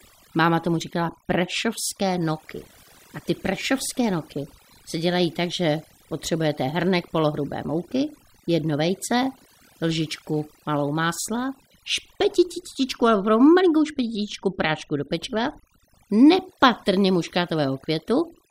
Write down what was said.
máma tomu říkala, prešovské noky. A ty prešovské noky se dělají tak, že potřebujete hrnek polohrubé mouky, jedno vejce, lžičku malou másla, špetitičku, ale pro malinkou špetitičku prášku do pečiva, nepatrně muškátového květu